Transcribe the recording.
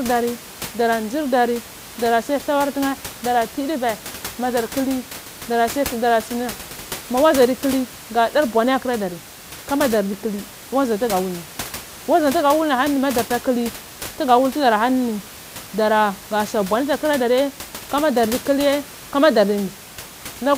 dari dara n ɗzir ɗari dura sungwa ɗlawar tunɗ tara ti duvoi madar kuli dara sunini ma wazar kuli kadar bwani ata gura dari kuma dar kuli waze ga wul ni waza tugu wul nhi ma darta kli tuga wul tudar ahanini ɗara gasu